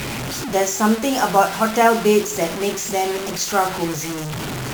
there's something about hotel beds that makes them extra cosy